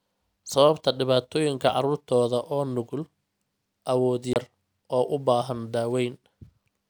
Sababta dhibaatooyinka carruurtooda oo nugul, awood yar oo u baahan daaweyn.